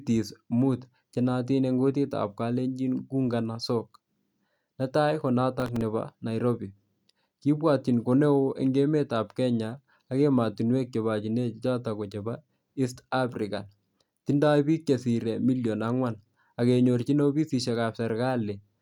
cities mut chenoyotin eng' kutitab kalenjin kou kanasok netai konoto nebo Nairobi kibwotyi koneo eng' emetab Kenya ak emotinwek chebochine che choto kochebo East Africa tindoi biik chesirei million ang'wan akenyorchin ofisishek ab serikali